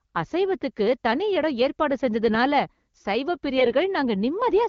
அசைவத்துக்குன்னு தனி இடம் ஏற்பாடு செஞ்சதுனால, சைவப்பிரியர்கள் நாங்க நிம்மதியா